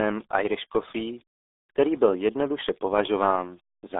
Irish Coffee, který byl jednoduše považován za